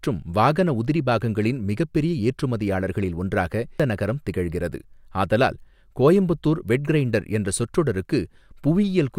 மற்றும் வாகன உதிரி பாகங்களின் மிகப்பெரிய ஏற்றுமதியாளர்களில் ஒன்றாக நகரம் திகழ்கிறது ஆதலால் 'கோயம்புத்தூர் வெட் கிரைண்டர்' என்ற சொற்றொடருக்கு புவியியல்